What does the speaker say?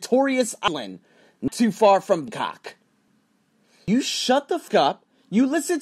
notorious island not too far from Bangkok. You shut the fuck up, you listen